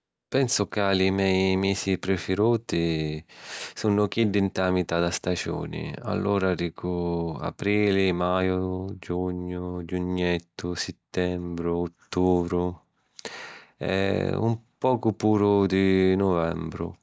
Pensu ca li mei misi prifiruti sunno chiddi ntâ mità da stagiuni, allura dicu aprili, maju, giugnu, giugnettu, sittembru, uttùviru, e un pocu puru di nuvembru.